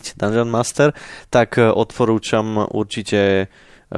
byť Dungeon Master, tak eh, odporúčam určite